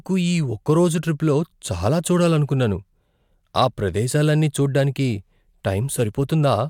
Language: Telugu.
ఈ ఒకరోజు ట్రిప్‌లో చాలా చూడాలనుకున్నాను. ఆ ప్రదేశాలన్నీ చూడ్డానికి టైం సరిపోతుందా?